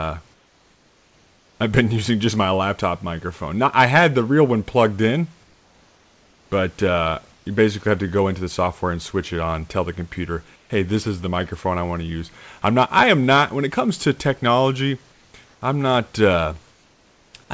I've been using just my laptop microphone. Not, I had the real one plugged in, but uh, you basically have to go into the software and switch it on. Tell the computer, "Hey, this is the microphone I want to use." I'm not. I am not. When it comes to technology, I'm not. Uh, I